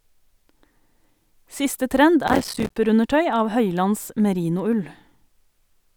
Siste trend er superundertøy av høylands merino-ull.